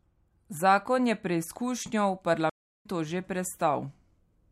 Zakon je preizkušnjo v parlamentu že prestal.